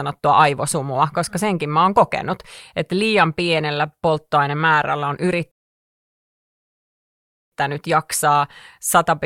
sanottua aivosumua, koska senkin mä oon kokenut, että liian pienellä polttoainemäärällä on yrittänyt jaksaa sata